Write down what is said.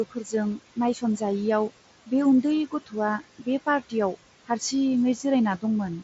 लोगोफोरजों नायस'नजायैयाव बे उन्दै गथ'आ बे पार्टियाव हारसिङै जिरायना दंमोन।